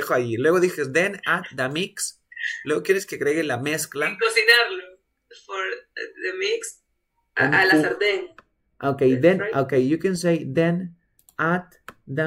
dejo ahí. Luego dije, then add the mix. Luego quieres que agregue la mezcla. cocinarlo. For the mix. A, la sartén. Ok, then, okay you can say then add the